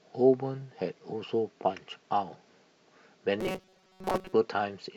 Holman had also punched Ow many multiple times